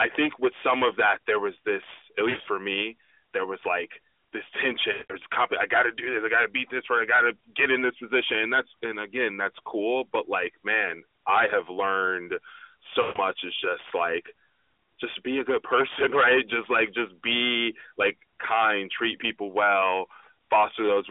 i think with some of that there was this at least for me there was like this tension was comp- i gotta do this i gotta beat this Where i gotta get in this position and that's and again that's cool but like man I have learned so much is just like just be a good person, right? Just like just be like kind, treat people well, foster those